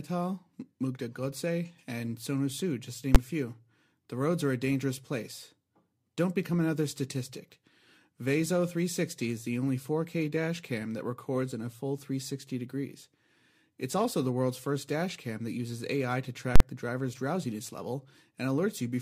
Mittal, Mukta Godse, and Sonu Sood, just to name a few. The roads are a dangerous place. Don't become another statistic. Vezo 360 is the only 4K dash cam that records in a full 360 degrees. It's also the world's first dash cam that uses AI to track the driver's drowsiness level and alerts you before